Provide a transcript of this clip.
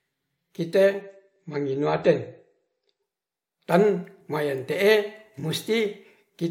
kite mangoin laten tan mayen te'e musti